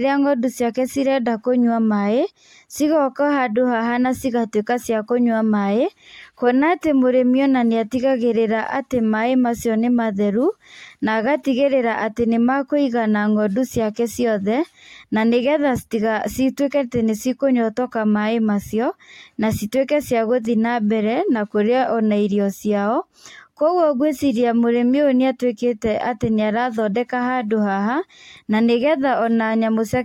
rĩrĩa ng'ondu ciake cirenda kũnyua maĩ cigoka handũ haha na cigatuĩka ciakũnyua maĩ kũona atĩ ona mũrĩmi nĩ atigagĩrĩra atĩ ona maĩ macio nĩmatheru na agtigĩrĩra atĩ nĩmekũigana ng'ondu ciake ciothe na nĩgetha cituĩke atĩ nĩ cikũnyotoka maĩ macio na cituĩke ciagũthiĩ na mbere na kũrĩa ona irio ciao. Kũoguo ngwĩciria mũrĩmi ũyũ nĩ atuĩkĩte atĩ nĩ arathondeka handũ haha na nĩgetha ona nyamũ ciake